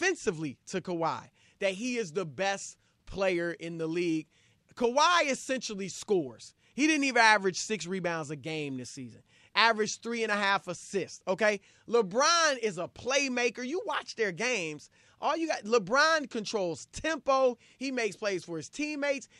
offensively to Kawhi that he is the best player in the league. Kawhi essentially scores. He didn't even average six rebounds a game this season. Average three and a half assists. Okay. LeBron is a playmaker. You watch their games. All you got LeBron controls tempo. He makes plays for his teammates.